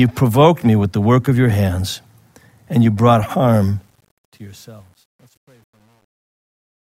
you provoked me with the work of your hands, and you brought harm to yourselves. Let's pray for a moment. Lord, open